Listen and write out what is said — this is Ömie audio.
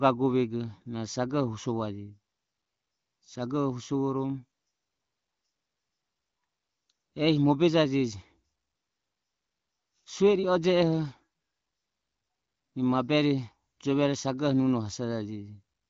gagovego na sagohoho husovajeje sagoho husovoromo ehi mobejajeje. Sue o riojeoho mabureri jovero hesi nunoho hasajaje